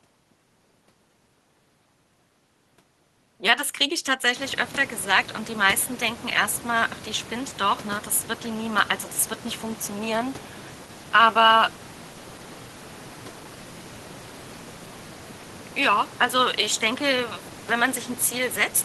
Ja, das kriege ich tatsächlich öfter gesagt und die meisten denken erstmal, ach, die spinnt doch, ne? Das wird die niemals, also das wird nicht funktionieren. Aber ja, also ich denke, wenn man sich ein Ziel setzt